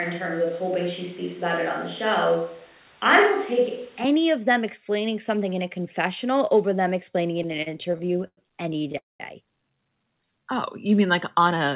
in terms of hoping she speaks about it on the show i will take any of them explaining something in a confessional over them explaining in an interview any day. Oh, you mean like on a